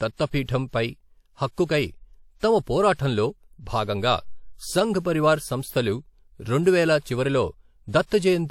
దత్తపీఠం' పై హక్కుకై తమ పోరాటంలో భాగంగా సంఘ్ పరివార్ సంస్థలు రెండువేల చివరిలో 'దత్త జయంతి'